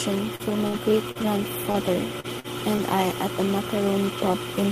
for my great grandfather and I at a macaroni pub in